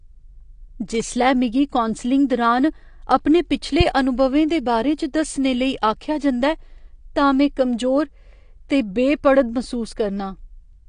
जिसलै मिगी कौंसलिंग दुरान अपने पिछले अनुभवें दे बारे च दस्सने लेई आखेआ जंदा ऐ तां में कमजोर ते बेपड़द मसूस करनां।